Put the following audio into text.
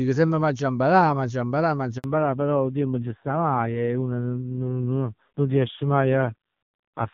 dico semp m'aggia mparà, m'aggia mparà, m'aggia mparà, però 'o tiempo nun ci sta mai e uno nun nun nun riesce mai a